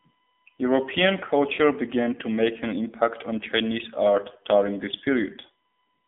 European culture began to make an impact on Chinese art during this period.